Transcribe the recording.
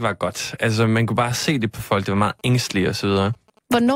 var godt. Altså, man kunne bare se det på folk, det var meget ængstelige og så videre. Hvornår